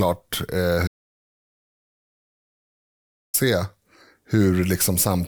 såklart eh, se hur liksom